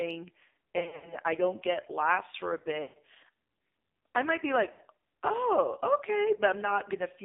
and I don't get laughs for a bit, I might be like, oh, okay, but I'm not going to feel